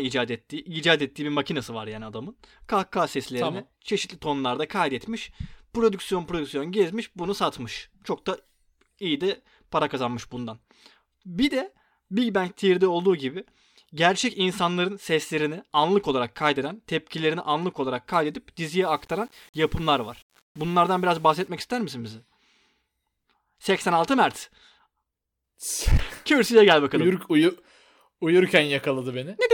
icat ettiği, icat ettiği bir makinesi var yani adamın. Kahkaha seslerini tamam. çeşitli tonlarda kaydetmiş. Prodüksiyon prodüksiyon gezmiş bunu satmış. Çok da iyi de para kazanmış bundan. Bir de Big Bang Theory'de olduğu gibi gerçek insanların seslerini anlık olarak kaydeden, tepkilerini anlık olarak kaydedip diziye aktaran yapımlar var. Bunlardan biraz bahsetmek ister misin bizi? 86 Mert. Kürsüye gel bakalım. Uyur, uyu, Uyurken yakaladı beni. Ne